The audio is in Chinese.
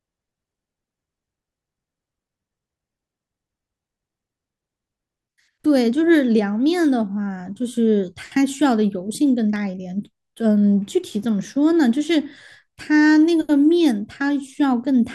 对，就是凉面的话，就是它需要的油性更大一点。嗯，具体怎么说呢？就是它那个面，它需要更